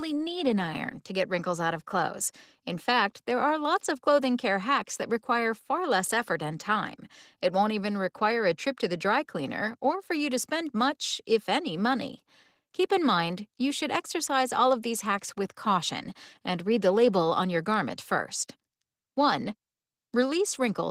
really need an iron to get wrinkles out of clothes. In fact, there are lots of clothing care hacks that require far less effort and time. It won't even require a trip to the dry cleaner or for you to spend much, if any, money. Keep in mind, you should exercise all of these hacks with caution and read the label on your garment first. 1. Release wrinkles